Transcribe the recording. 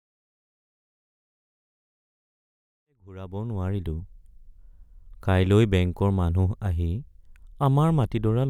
বন্ধকত দিছিলো যদিও সময়মতে ঘূৰাব নোৱাৰিলোঁ। কাইলৈ ​​বেংকৰ মানুহ আহি আমাৰ মাটিডৰা